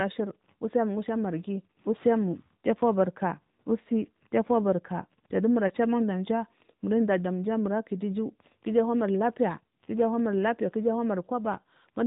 asir ngusha marghi asim usi iju afubaika jan dumur achu ban damja muri inda ku iju awamur lapiya ku iju a wamur lapipya ku iju anamur koba ngu